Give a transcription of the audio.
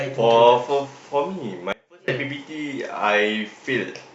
for for for me my I_P_P_T I fail